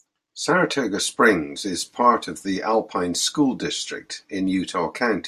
Saratoga Springs is part of the Alpine School District in Utah County.